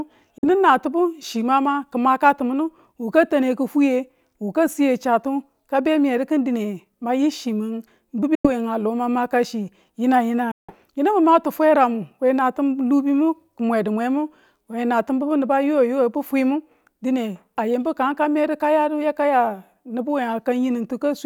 yinu natin bubu chi mama ki̱ maka ti minu, wu ka tane kifweye. wu ka siye chabtu ka bemiye kin dine ma yi chimin bi̱be we a lo ma maka chi yinang yinang, yinu mi ma tifweran we natum lubimu ki mwedumwemu, we natim bibu nibu a yuwe yuwe bufwimu dine a yimbu kang ka medu kayadu ka ya. nibu we a kan yinintu ka swe